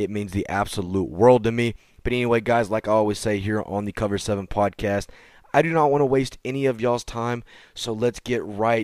it means the absolute world to me. But anyway, guys, like I always say here on the Cover 7 podcast, I do not want to waste any of y'all's time, so let's get right